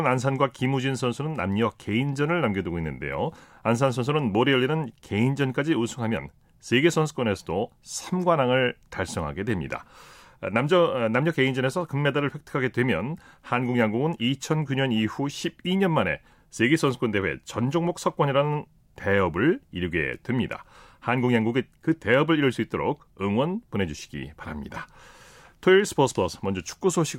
안산과 김우진 선수는 남녀 개인전을 남겨두고 있는데요. 안산 선수는 모레 열리는 개인전까지 우승하면 세계 선수권에서도 3관왕을 달성하게 됩니다. 남자 남녀 개인전에서 금메달을 획득하게 되면 한국 양궁은 2009년 이후 12년 만에 세계 선수권 대회 전 종목 석권이라는 대업을 이루게 됩니다. 한국 양국의 그 대업을 이룰 수 있도록 응원 보내주시기 바랍니다. 토요일 스포츠 플러스 먼저 축구 소식으로